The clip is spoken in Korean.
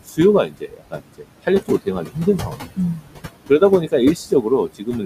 수요가 이제 약간 이제 탄력적으로 대응하기 힘든 상황이 됐죠. 음. 그러다 보니까 일시적으로 지금은